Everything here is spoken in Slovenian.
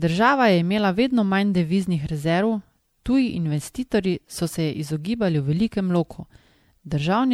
Država je imela vedno manj deviznih rezerv, tuji investitorji so se je izogibali v velikem loku, državni